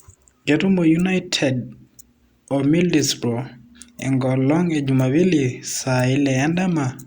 Ketumo United o Middlesbrough enkolong e jumapili saa ile endama